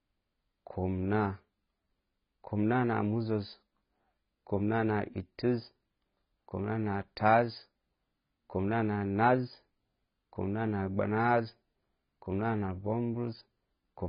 kōmna komnana muzoz komna nā ihəz, komna nā təz komna na ihaz, komna na bāmbuz,